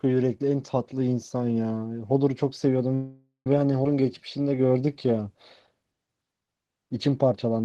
yürekli, en tatlı insan ya. Hodor'u çok seviyordum ve hani Hodor'un geçmişini de gördük ya. İçim parçalandı